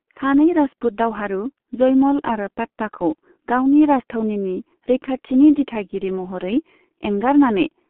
सानै राजपूत दावहारु जयमल आरो पाट्टाखौ गावनि राजथावनिनि रैखाथिनि दिथागिरि महरै एंगारनानै